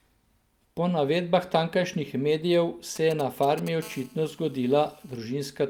Po navedbah tamkajšnjih medijev se je na farmi očitno zgodila družinska